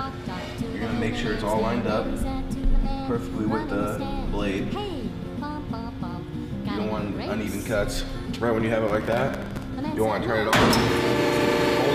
you're going to make sure it's all lined up perfectly with the blade. You don't want uneven cuts. Right when you have it like that, you want to turn it on. Hold